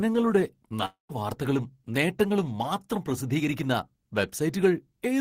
ജനങ്ങളുടെ വാർത്തകളും, നേട്ടങ്ങളും മാത്രം പ്രസിദ്ധീകരിക്കുന്ന വെബ്സൈറ്റുകൾ